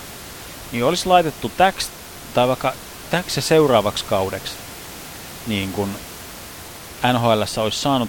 niin olisi laitettu täksi, tai vaikka täksi seuraavaksi kaudeksi, niin kuin NHL olisi saanut